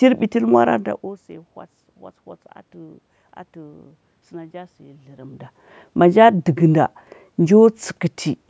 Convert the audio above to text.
bitir mwwalari nɗa o siya hwatsə hwatsə hwatsə atə atə sənɗa nja siya dlər əm nda ma nja dəgənɗa, njo tsəkəti,